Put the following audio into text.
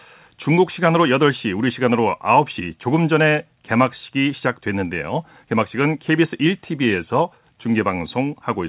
중국 시간으로 8시, 우리 시간으로 9시 조금 전에 개막식이 시작됐는데요. 개막식은 KBS 1TV에서 중계방송하고